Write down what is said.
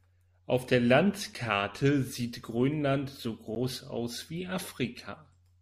Auf der Landkarte sieht Grönland so groß aus wie Afrika.